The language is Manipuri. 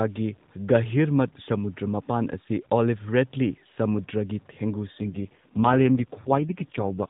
ꯒꯍꯤꯔꯃꯊ ꯁꯃꯨꯗ꯭ꯔ ꯃꯄꯥꯟ ꯑꯁꯤ ꯑꯣꯂꯤꯚ ꯔꯤꯗꯂꯤ ꯁꯃꯨꯗ꯭ꯔꯒꯤ ꯊꯦꯡꯒꯨꯁꯤꯡꯒꯤ ꯃꯥꯂꯦꯝꯒꯤ ꯈ꯭ꯋꯥꯏꯗꯒꯤ ꯆꯥꯎꯕ